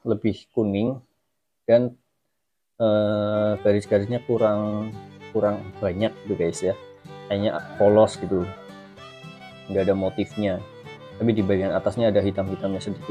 lebih kuning dan e, garis-garisnya kurang kurang banyak gitu guys ya hanya polos gitu nggak ada motifnya tapi di bagian atasnya ada hitam-hitamnya sedikit